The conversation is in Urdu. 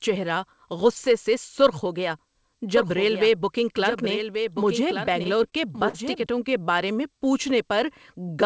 چہرہ غصے سے سرخ ہو گیا جب ریلوے بکنگ کلرک نے مجھے بنگلور کے بس ٹکٹوں کے بارے میں پوچھنے پر